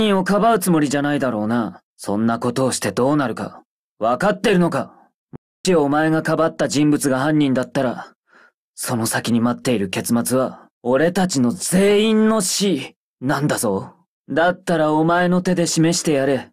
人をかばうつもりじゃないだろうな。そんなことをしてどうなるか、わかってるのかしお前がかばった人物が犯人だったら、その先に待っている結末は、俺たちの全員の死、なんだぞ。だったらお前の手で示してやれ。